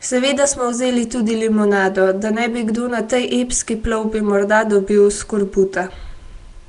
Seveda smo vzeli tudi limonado, da ne bi kdo na tej epski plovbi morda dobil skorbuta.